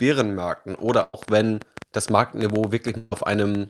Bärenmärkten oder auch wenn das Marktniveau wirklich mal auf einem